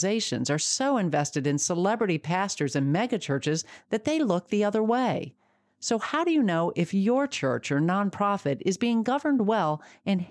organizations are so invested in celebrity pastors and megachurches that they look the other way. So, how do you know if your church or nonprofit is being governed well and